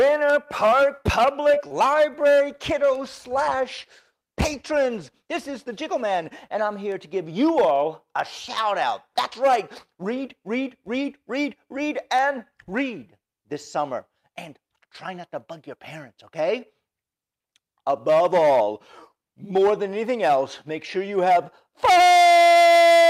Winter Park Public Library kiddos slash patrons. This is the Jiggle Man, and I'm here to give you all a shout out. That's right. Read, read, read, read, read, and read this summer. And try not to bug your parents, okay? Above all, more than anything else, make sure you have fun.